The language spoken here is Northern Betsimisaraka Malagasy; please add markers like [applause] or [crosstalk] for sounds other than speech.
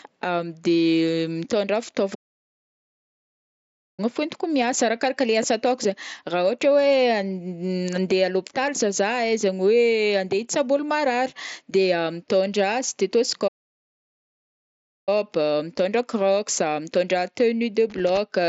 [hesitation] de mitondra fitaovagna fihoentiko miasa, arakarakan' le asa ataoko zaigny, raha ohatra hoe andeha à l'hôpital zao zah ai, izaign hoe andeha hitsabo ôlo marary, de ah mitondra stéthoscope, mitondra crocks, mitondra tenue de bloc,